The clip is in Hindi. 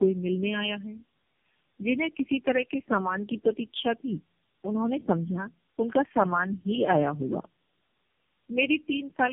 कोई मिलने आया है जिन्हें किसी तरह के सामान की प्रतीक्षा थी उन्होंने समझा उनका सामान ही आया होगा मेरी तीन साल